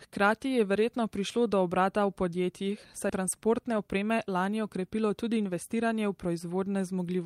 Hkrati je verjetno prišlo do obrata v podjetjih, saj transportne opreme lani okrepilo tudi investiranje v proizvodne